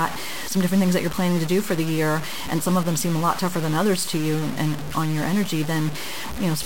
got some different things that you're planning to do for the year and some of them seem a lot tougher than others to you and, and on your energy, then, you know,